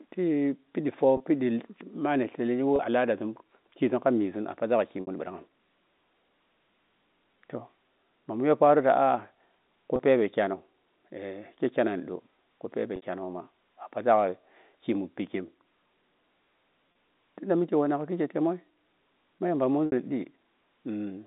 ti phiɗi fo phiɗi mami ti li yi alamazum kizun ka mizu a paza ka kimun bharang toh ma miya paarota aa ku phebe kyano eh ke khenando ku phebe kyanon ma a paza ka kimu bhike tun da muke wanna ka kikei temoh ma mun zun ɗi uh